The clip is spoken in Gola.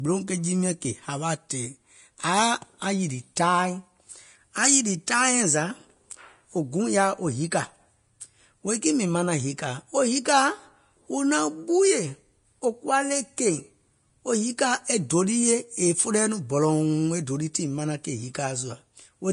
gbìleùŋ sɔ̀ngɔ̀ ke jii miɛ̀m kè hawà tɛ̀ɛ̀, ȧŋ yaȧ aŋ yìlì taai, aŋ yìlì taai nyɛɛ̀ŋ zȧ, wò guùŋ yaȧ wo hikȧ, wèè kiìŋ mìŋ manaŋ hikàa, wo hikàa, wò naŋ ɓuuyè, wò kuwa le kèìŋ, wo hikàa e dò lii è folo yɛi nɔŋ bɔ̀lɔ̀ùŋ e dò lii tiŋ manaŋ kèè hikàa sùà,